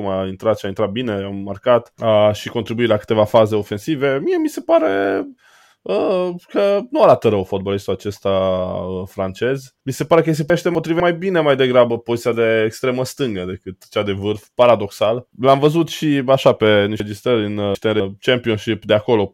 a intrat și a intrat bine, a marcat a, și contribuit la câteva faze ofensive. Mie mi se pare uh, că nu arată rău fotbalistul acesta uh, francez. Mi se pare că se potrivește mai bine mai degrabă poziția de extremă stângă decât cea de vârf, paradoxal. L-am văzut și așa pe niște înregistrări în Championship, de acolo